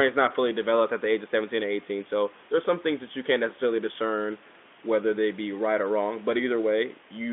brain's not fully developed at the age of 17 or 18. So there's some things that you can't necessarily discern whether they be right or wrong. But either way, you